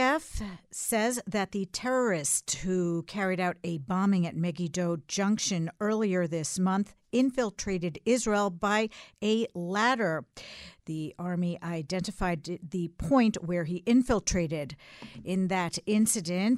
says that the terrorist who carried out a bombing at Megiddo Junction earlier this month infiltrated Israel by a ladder. The army identified the point where he infiltrated. In that incident,